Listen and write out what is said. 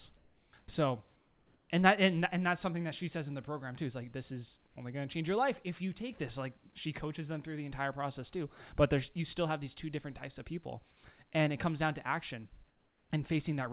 So, and that and, and that's something that she says in the program too. Is like this is only going to change your life if you take this. Like she coaches them through the entire process too. But there's you still have these two different types of people, and it comes down to action and facing that